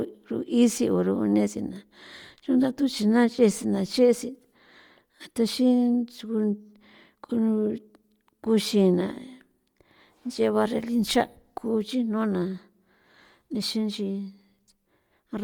ru'isi o ru'u nese na runda tuchjina yesi na yesi texi kuxina nch'e ba relincha' kuxijnona nexinxi